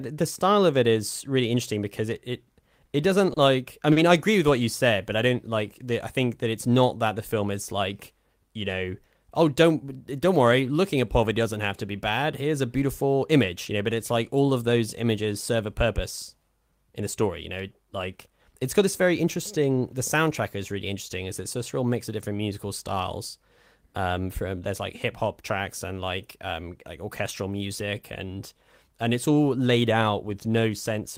the, the style of it is really interesting because it, it it doesn't like I mean I agree with what you said but I don't like the, I think that it's not that the film is like you know oh don't don't worry looking at poverty doesn't have to be bad here's a beautiful image you know but it's like all of those images serve a purpose in the story you know like it's got this very interesting the soundtrack is really interesting is it's this real mix of different musical styles um, from there's like hip hop tracks and like um, like orchestral music and and it's all laid out with no sense